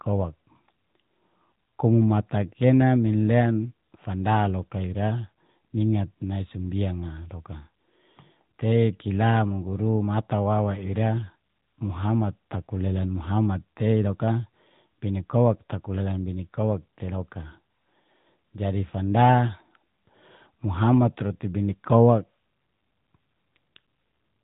koak, kumu matakena minlen fanda loka lira, mingat nai sumbiang a loka tei kila mungguru mata wawa ira muhammad takulelan muhammad tei loka, bini koak takulelan bini koak tei loka. Jadi fanda muhammad roti bini koak